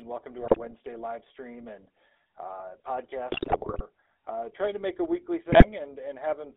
Welcome to our Wednesday live stream and uh, podcast that we're uh, trying to make a weekly thing and, and having